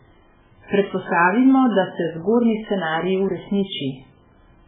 Predpostavimo, da se zgornji scenarij uresniči.